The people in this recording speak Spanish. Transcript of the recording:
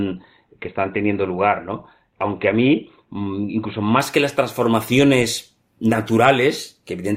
que están teniendo lugar, ¿no? Aunque a mí, mm, incluso más que las transformaciones naturales, que